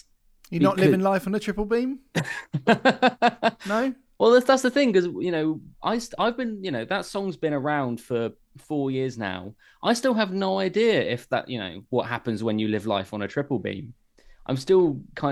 You're not living life on a triple beam. no. Well, that's that's the thing because you know I I've been you know that song's been around for four years now. I still have no idea if that you know what happens when you live life on a triple beam. I'm still kind